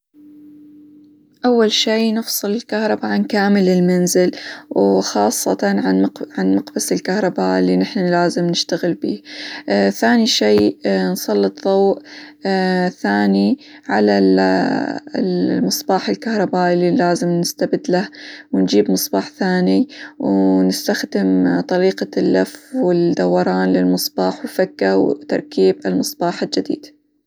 أول شي نفصل الكهرباء عن كامل المنزل وخاصة عن -مقب-مقبس الكهرباء اللي نحنا لازم نشتغل بيه، ثاني شيء نسلط ظوء ثاني على -ال- المصباح الكهربائي اللي لازم نستبدله، ونجيب مصباح ثاني، ونستخدم طريقة اللف، والدوران للمصباح، وفكه، وبتركيب المصباح الجديد.